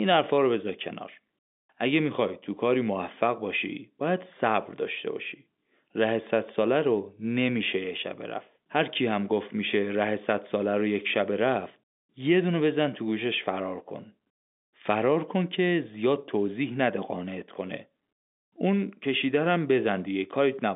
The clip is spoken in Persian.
این حرفا رو بذار کنار اگه میخوای تو کاری موفق باشی باید صبر داشته باشی ره صد ساله رو نمیشه یه شب رفت هر کی هم گفت میشه ره صد ساله رو یک شب رفت یه دونه بزن تو گوشش فرار کن فرار کن که زیاد توضیح نده قانعت کنه اون کشیدرم بزن دیگه کاریت